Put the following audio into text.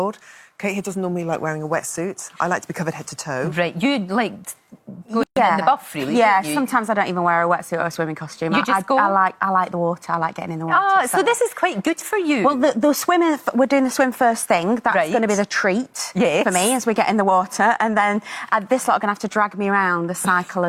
Kate here doesn't normally like wearing a wetsuit. I like to be covered head to toe. Right, you liked going yeah. in the bath, really. Yeah, sometimes I don't even wear a wetsuit or a swimming costume. You I, just I, go... I like I like the water. I like getting in the water. Oh, so, so this is quite good for you. Well, the, the swimming, we're doing the swim first thing. That's right. going to be the treat yes. for me as we get in the water. And then uh, this lot are going to have to drag me around the cycle